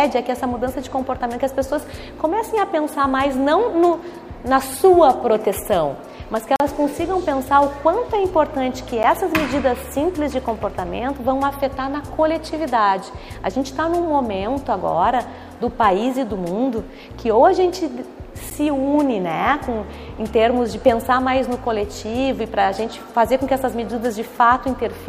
é que essa mudança de comportamento, que as pessoas comecem a pensar mais não no, na sua proteção, mas que elas consigam pensar o quanto é importante que essas medidas simples de comportamento vão afetar na coletividade. A gente está num momento agora do país e do mundo que ou a gente se une, né, com, em termos de pensar mais no coletivo e para a gente fazer com que essas medidas de fato interfiram